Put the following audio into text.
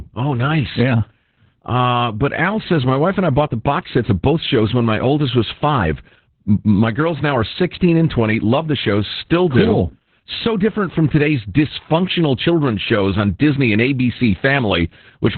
Oh, nice. Yeah. Uh, but Al says my wife and I bought the box sets of both shows when my oldest was five. M- my girls now are 16 and 20. Love the shows, still do. Cool so different from today's dysfunctional children's shows on Disney and ABC Family, which